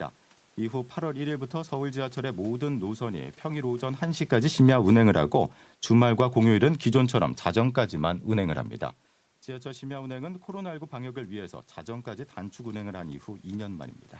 이후 8월 1일부터 서울 지하철의 모든 노선이 평일 오전 1시까지 심야 운행을 하고 주말과 공휴일은 기존처럼 자정까지만 운행을 합니다. 지하철 심야 운행은 코로나19 방역을 위해서 자정까지 단축 운행을 한 이후 2년 만입니다.